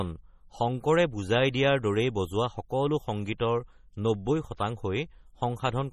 শংকৰে বুজাই দিয়াৰ দৰে বজোৱা সকলো সংগীতৰ ৯০ শতাংশই সংসাধন